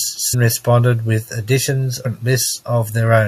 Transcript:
soon responded with additions different lists of their own.